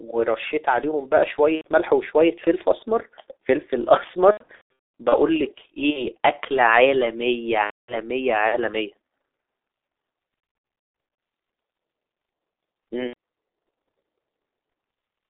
ورشيت عليهم بقى شويه ملح وشويه فلفل اسمر فلفل اسمر بقول لك ايه اكله عالميه عالميه عالميه امم